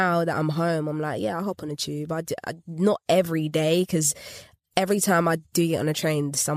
now that I'm home, I'm like, yeah, I hop on a tube. I, do, I not every day because every time I do get on a train, someone